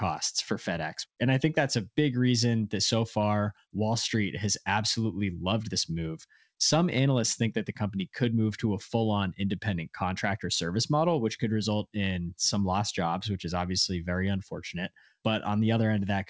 costs for FedEx. And I think that's a big reason that so far Wall Street has absolutely loved this move some analysts think that the company could move to a full on independent contractor service model, which could result in some lost jobs, which is obviously very unfortunate. But on the other end of that,